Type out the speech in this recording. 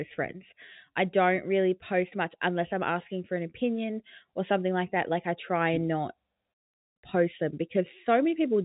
friends. I don't really post much unless I'm asking for an opinion or something like that. Like I try and not post them because so many people